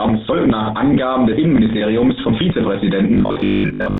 sollten nach Angaben des Innenministeriums vom Vizepräsidenten ausgefüllt werden.